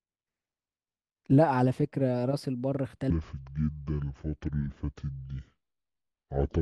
لا على فكره راس البر اختلفت جدا الفتره اللي فاتت دي اعتقد